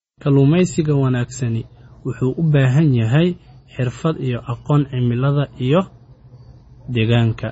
Kalluumeysiga wanaagsani wuxuu u baahan yahay xirfad iyo aqoonta cimilada iyo deegaanka.